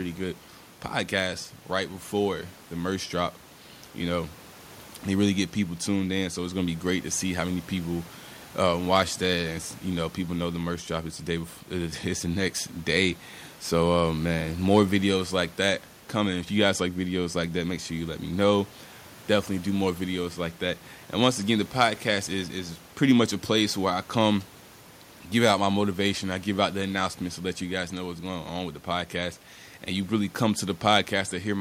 good podcast right before the merch drop. You know, they really get people tuned in. So it's gonna be great to see how many people um, watch that, and you know, people know the merch drop is the day before, it's the next day. So um, man, more videos like that coming. If you guys like videos like that, make sure you let me know. Definitely do more videos like that. And once again, the podcast is is pretty much a place where I come give out my motivation. I give out the announcements to let you guys know what's going on with the podcast. And you really come to the podcast to hear